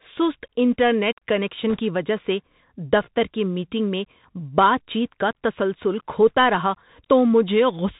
سست internet connection کی وجہ سے دفتر کی میٹنگ میں بات چیت کا تسلسل کھوتا رہا تو مجھے غصہ